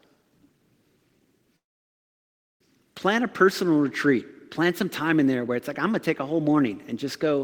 Plan a personal retreat. Plan some time in there where it's like, I'm going to take a whole morning and just go